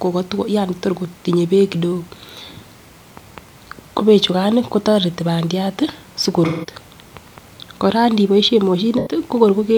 ko kotwo yani tor kotinye beek kidogo, ko bechukan nii kotoreti pandiat tii sikorut. Koraa ndiboishen moshinit tii nko kor